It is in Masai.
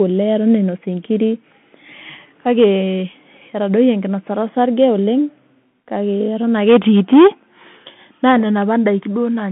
kule, eton einosi inkiri, kake etadoiye enkinosata osarge oleng', kake eton ake etiitii, naa nena opa indaiki duo naanya